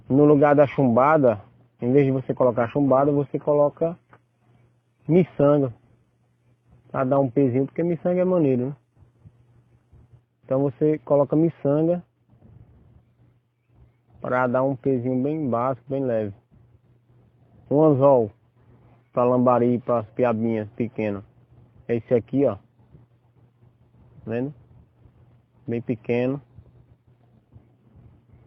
no lugar da chumbada, em vez de você colocar chumbada, você coloca miçanga. Pra dar um pezinho, porque miçanga é maneiro, né? Então você coloca miçanga para dar um pezinho bem baixo, bem leve. Um anzol para lambari, para as piabinhas pequenas. Esse aqui, ó. Tá vendo? Bem pequeno.